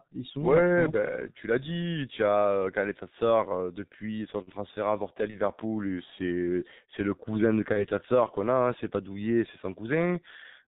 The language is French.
Ils sont. Ouais, ben, tu l'as dit, tu euh, as Kaletatsar depuis son transfert avorté à Liverpool, c'est, c'est le cousin de Kaleta-Tsar qu'on a, hein, c'est pas Douillet, c'est son cousin.